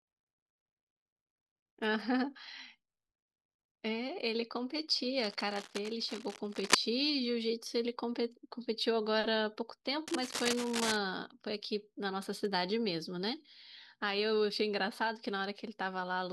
Aham. É, ele competia, karatê, ele chegou a competir, jiu-jitsu ele compe- competiu agora há pouco tempo, mas foi numa, foi aqui na nossa cidade mesmo, né? Aí eu achei engraçado que na hora que ele tava lá